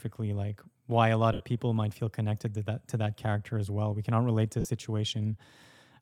perfectly. Like why a lot of people might feel connected to that to that character as well. We can all relate to a situation